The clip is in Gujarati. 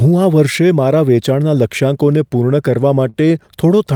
હું આ વર્ષે મારા વેચાણના લક્ષ્યાંકોને પૂર્ણ કરવા માટે થોડો